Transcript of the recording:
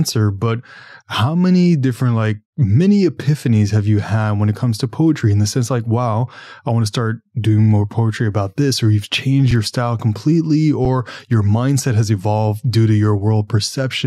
answer, but how many different, like, many epiphanies have you had when it comes to poetry in the sense, like, wow, I want to start doing more poetry about this, or you've changed your style completely, or your mindset has evolved due to your world perception,